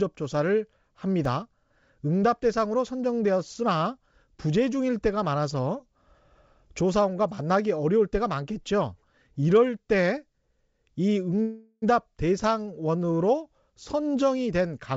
조사를 합니다. 응답 대상으로 선정되었으나 부재 중일 때가 많아서 조사원과 만나기 어려울 때가 많겠죠. 이럴 때 이 응답 대상원으로 선정이 된